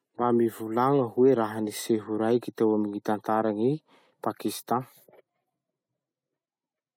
Mba mivolagna hoe raha-niseho raiky teo amy gny tantaran'i Pakistan?